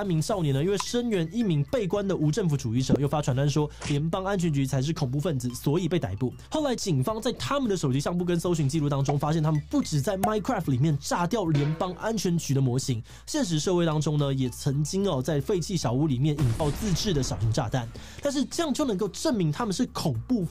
名少年呢，因为声援一名被关的无政府主义者，又发传单说联邦安全局才是恐怖分子，所以被逮捕。后来，警方在他们的手机相簿跟搜寻记录当中，发现他们不止在 Minecraft 里面炸掉联邦安全局的模型，现实社会当中呢，也曾经哦在废弃小屋里面引爆自制的小型炸弹。但是这样就能够证明他们是恐怖